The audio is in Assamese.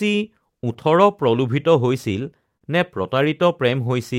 ওঠৰ প্ৰলোভিত হৈছিল নে প্ৰতাৰিত প্ৰেম হৈছিল